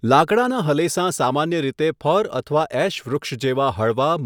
લાકડાનાં હલેસાં સામાન્ય રીતે ફર અથવા ઍશ વૃક્ષ જેવા હળવા,